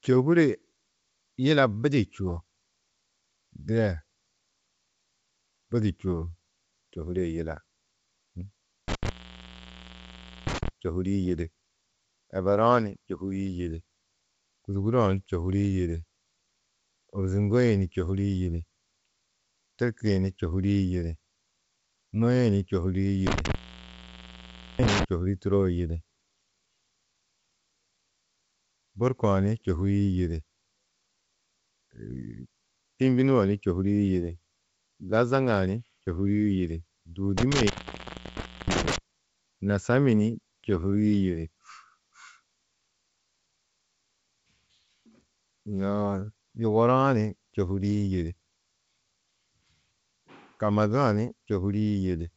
Čôhure yila budi čûo, čôhuree yila, čôhurii yili, eberu-ã ni čôhurii yili, kûduguru-ã ni čôhurii yili, ôbuzuŋgoi-ĩ ni čôhurii yili, tirki-ĩ ni čôhurii yili, mui-ĩ ni čôhurii čôhuri turoo yili, burku-ã ni čôhurii yili, pîmbinu-ã ni čôhurii yili, dazaŋa-ã ni čôhurii yili, dûudume Ñasammi ni čôhurii yili, yoo yugoru-ã ni čôhurii yili, kamadu-ã ni čôhurii yili.